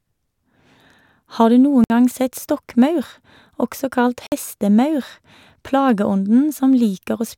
Har du noen gang sett stokkmaur, også kalt hestemaur, plageånden som liker å